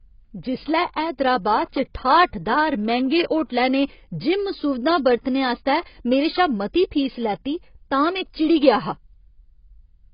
जिसलै हैदराबाद च ठाठदार मैंह्‌गे होटलै ने जिम सुविधां बरतने आस्तै मेरे शा मती फीस लैती तां में चिड़ी गेआ हा।